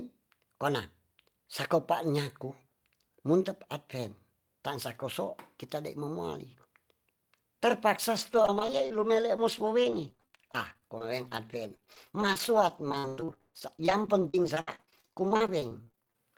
ona skaopaena sakopaen nyaku muntep advent tansakoso kitade momoali terpaksa sitoamaya lumele musmowengi ah komaweng advent masuat mantu yang penting sara' kumaweng